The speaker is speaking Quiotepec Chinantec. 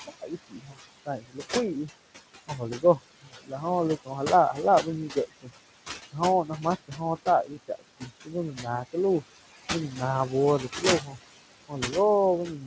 tah gi chi oh tain tzá li cuaíh jo oh la goh láh jo laih ko já láh uh ñi gie tsáh láh oh náh máh tsá oh táh cha tsáh tsi báh no náh ca lau bu o no náh buo ca lau go la joh ba no